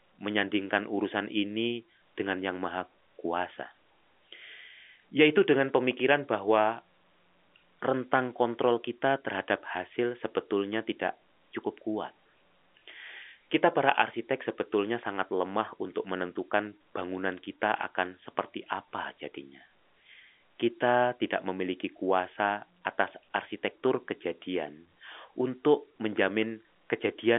menyandingkan urusan ini dengan yang maha kuasa. Yaitu dengan pemikiran bahwa rentang kontrol kita terhadap hasil sebetulnya tidak cukup kuat. Kita para arsitek sebetulnya sangat lemah untuk menentukan bangunan kita akan seperti apa jadinya. Kita tidak memiliki kuasa atas arsitektur kejadian untuk menjamin kejadian